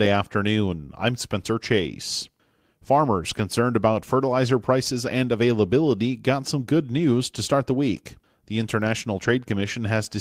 afternoon. I'm Spencer Chase. Farmers concerned about fertilizer prices and availability got some good news to start the week. The International Trade Commission has